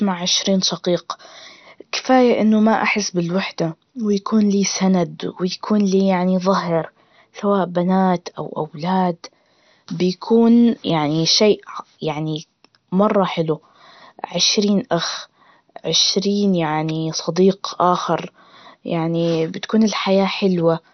مع عشرين شقيق, كفاية إنه ما أحس بالوحدة, ويكون لي سند, ويكون لي يعني ظهر, سواء بنات أو أولاد, بيكون يعني شي يعني مرة حلو, عشرين أخ, عشرين يعني صديق آخر, يعني بتكون الحياة حلوة,